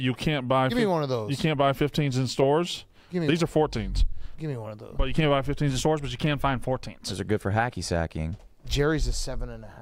you can't buy. Give me one of those. You can't buy 15s in stores. Give me These are 14s. Give me one of those. But you can't buy 15s in stores, but you can find 14s. Those are good for hacky sacking. Jerry's a seven and a